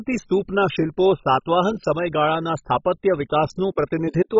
સ્તૂપના શિલ્પો સાતવાહન સમયગાળાના સ્થાપત્ય વિકાસનું પ્રતિનિધિત્વ